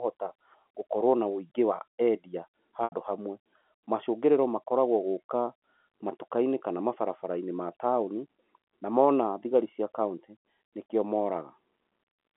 kũhota gũkorwo na wũingĩ wa endia handũ hamwe, macũngĩrĩro makoragwo gũũka matuka-inĩ, kana mabarabara-inĩ ma taũni, na mona thigari cia kauntĩ nĩkĩo moraga.